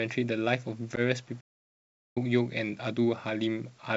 the lives of various people Loke Yew and Abdul Halim